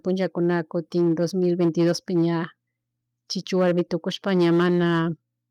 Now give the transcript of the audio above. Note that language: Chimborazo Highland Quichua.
kunanpullakunaka kutin dos mil vente y dos ña chichu warmi tukushpa ña mana